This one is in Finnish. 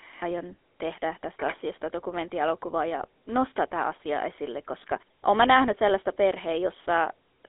aion tehdä tästä asiasta dokumenttialokuvaa ja nostaa tämä asia esille, koska oon mä nähnyt sellaista perheä, jossa